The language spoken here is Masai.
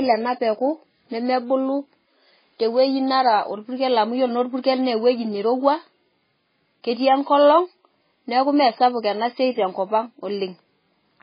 yiolo ena peku nemebulu tewueji nara orpurkel amu yiolo naa orpurkel naa ewueji nairowua ketii enkolong' neeku mee sapuk ena siai tenkop ang' oleng'.